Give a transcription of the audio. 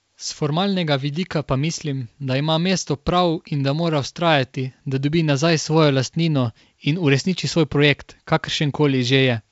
S formalnega vidika pa mislim, da ima mesto prav in da mora vztrajati, da dobi nazaj svojo lastnino in uresniči svoj projekt, kakršenkoli že je.